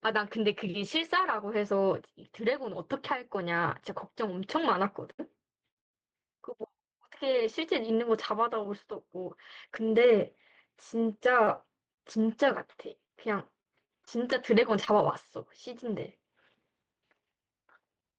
아, 난 근데 그게 실사라고 해서 이 드래곤 어떻게 할 거냐. 진짜 걱정 엄청 많았거든? 그거 뭐 어떻게 실제 있는 거 잡아다 올 수도 없고. 근데, 진짜, 진짜 같아. 그냥 진짜 드래곤 잡아왔어. 시즌데.